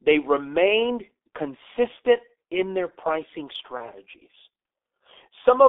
They remained consistent in their pricing strategies. Some of